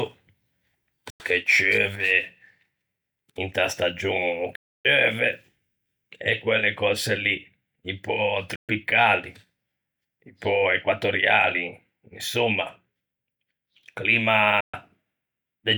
che ceuve inta stagion ceuve, e quelle cöse lì un pö tropicali un pö equatoriali, insomma, climme de